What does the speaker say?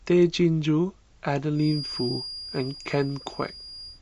Tay Chin Joo Adeline Foo and Ken Kwek